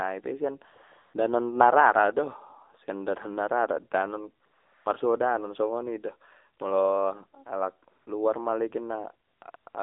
nai pe sian danon na rara do sian danon na rara danon marsuo danon songonida molo alak luar maliginna